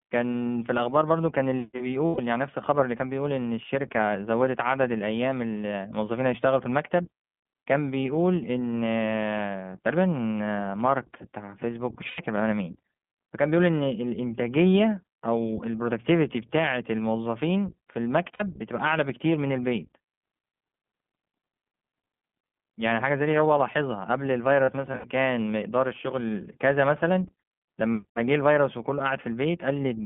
كان في الاخبار برضو كان اللي بيقول يعني نفس الخبر اللي كان بيقول ان الشركه زودت عدد الايام اللي الموظفين هيشتغل في المكتب كان بيقول ان آه، تقريبا آه، مارك بتاع فيسبوك مش فاكر بقى انا مين فكان بيقول ان الانتاجيه او البرودكتيفيتي بتاعه الموظفين في المكتب بتبقى اعلى بكتير من البيت يعني حاجه زي دي هو لاحظها قبل الفيروس مثلا كان مقدار الشغل كذا مثلا لما جه الفيروس وكله قاعد في البيت قلت